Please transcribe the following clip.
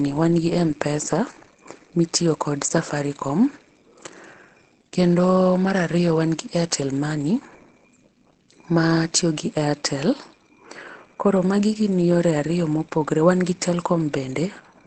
wan gi mpesa ma itiyo kod safaricom. Kendo mar ariyo wan gi airtel money ma tiyo gi airtel. Koro magi gin yore ariyo ma opogore. Wan gi telkom bende,